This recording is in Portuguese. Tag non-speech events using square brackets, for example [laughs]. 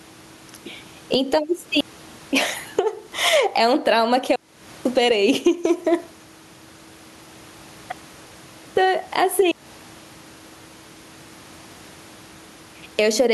Então, assim, [laughs] é um trauma que eu superei. [laughs] Então, assim, eu chorei